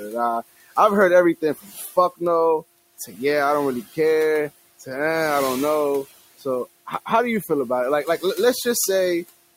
da. da. I've heard everything from fuck no to yeah, I don't really care to eh, I don't know. So h- how do you feel about it? Like like l- let's just say,